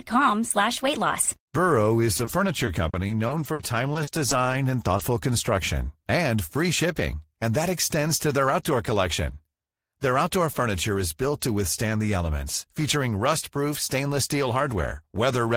slash weight loss. Burrow is a furniture company known for timeless design and thoughtful construction and free shipping. And that extends to their outdoor collection. Their outdoor furniture is built to withstand the elements, featuring rust-proof stainless steel hardware, weather-ready